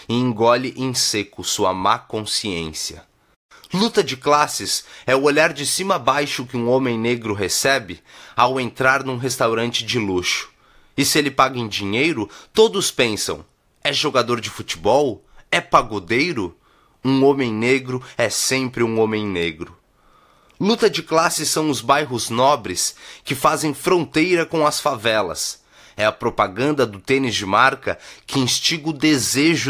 e engole em seco sua má consciência. Luta de classes é o olhar de cima a baixo que um homem negro recebe ao entrar num restaurante de luxo. E se ele paga em dinheiro, todos pensam: é jogador de futebol? É pagodeiro? Um homem negro é sempre um homem negro. Luta de classes são os bairros nobres que fazem fronteira com as favelas, é a propaganda do tênis de marca que instiga o desejo